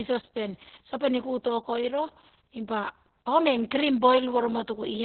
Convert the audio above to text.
sosopeni kuu tokoiro impa ho meng cream poiriworomo tuku iihaa